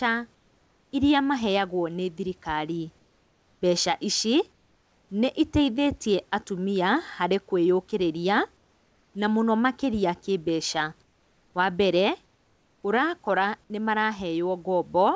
irĩa maheagwo nĩ thirikari. Mbeca ici nĩ iteithĩtie atumia harĩ kwĩyũkĩrĩria na mũno makĩria kĩ mbeca. Wa mbere, ũrakora nĩ maraheo ngombo